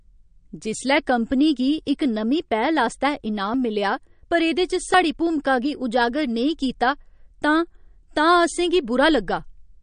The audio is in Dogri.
जिसलै कंपनी गी इक नमीं पैह्ल आस्तै इनाम मिलेआ पर एह्दे च साढ़ी भूमिका गी उजागर नेईं कीता तां तां असें गी बुरा लग्गा।